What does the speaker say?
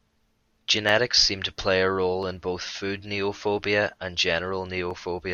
Genetics seem to play a role in both food neophobia and general neophobia.